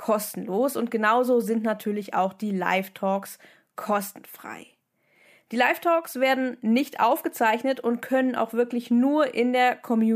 kostenlos und genauso sind natürlich auch die Live-Talks kostenfrei. Die Live-Talks werden nicht aufgezeichnet und können auch wirklich nur in der Community